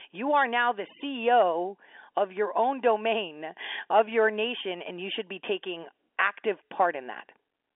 You are now the CEO of your own domain, of your nation, and you should be taking active part in that.